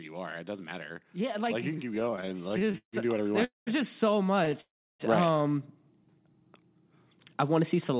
you are. It doesn't matter. Yeah, like, like you can keep going. Like just, you can do whatever you want. There's just so much. Right. Um, I want to see Solange on okay, this on I this